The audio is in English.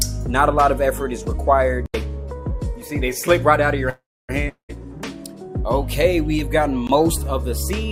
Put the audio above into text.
Not a lot of effort is required. They, you see, they slip right out of your hands. Okay, we've gotten most of the seeds